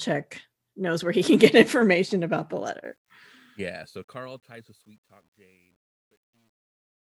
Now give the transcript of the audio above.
Kolchak knows where he can get information about the letter. Yeah. So Carl tries to sweet talk Jane, but she's